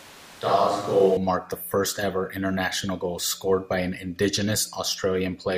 Dodd's goal marked the first ever international goal scored by an Indigenous Australian player.